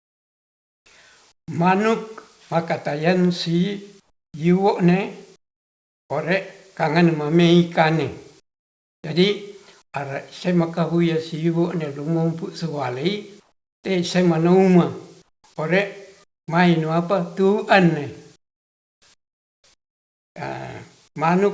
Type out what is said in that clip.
Manuk pakatayen sii yuwene ore kangen mameikane, jadi ara semakahuye siwe nedemompu suwalei teseimanauma ore mainuapa tu'ane manuk